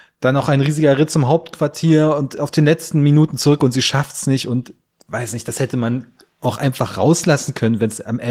dann noch ein riesiger Ritt zum Hauptquartier und auf den letzten Minuten zurück und sie schafft's nicht und weiß nicht, das hätte man auch einfach rauslassen können, wenn es am